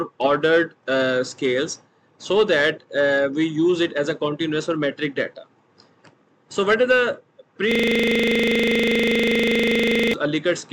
ordered uh, scales so that uh, we use it as a continuous or metric data. So what are the a Likert